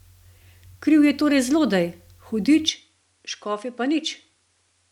Kriv je torej zlodej, hudič, škofje pa nič?